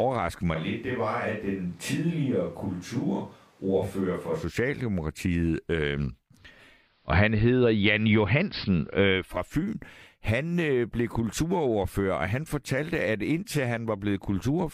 overraskede mig lidt, det var, at den tidligere kulturordfører for Socialdemokratiet, øh, og han hedder Jan Johansen øh, fra Fyn, han øh, blev kulturordfører, og han fortalte, at indtil han var blevet kulturordfører,